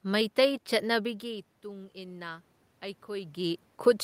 ꯃꯩꯇꯩ ꯆꯠꯅꯕꯤꯒꯤ ꯇꯨꯡ ꯏꯟꯅ ꯑꯩꯈꯣꯏꯒꯤ ꯈꯨꯠ